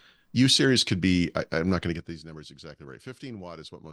U series could be, I, am not going to get these numbers exactly right. 15 watt is what most